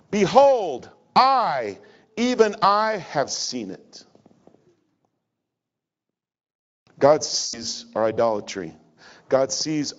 Behold, I even I have seen it. God sees our idolatry. God sees